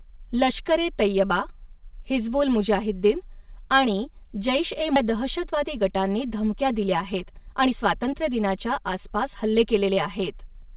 लष्कर ए तैयबा, हिजबुल मुजाहिद्दीन आणि जैश ए दहशतवादी गटांनी धमक्या दिल्या आहेत आणि स्वातंत्र्यदिनाच्या आसपास हल्ले केलेले आहेत.